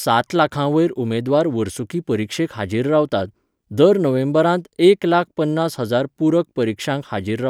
सात लाखां वयर उमेदवार वर्सुकी परिक्षेक हाजीर रावतात, दर नोव्हेंबरांत एक लाख पन्नास हजार पुरक परिक्षांक हाजीर